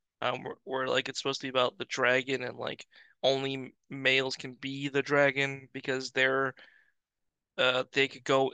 um, where, where like it's supposed to be about the dragon and like only males can be the dragon because they're uh they could go